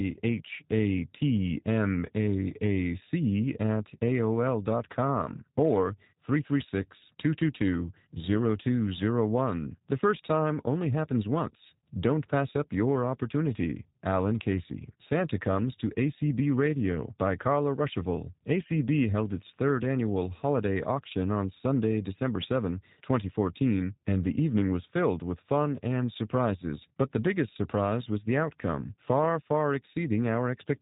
H A T M A A C at AOL.com, or 336 222 0201. The first time only happens once. Don't pass up your opportunity. Alan Casey. Santa Comes to ACB Radio by Carla Ruschival. ACB held its third annual holiday auction on Sunday, December 7, 2014, and the evening was filled with fun and surprises. But the biggest surprise was the outcome, far, far exceeding our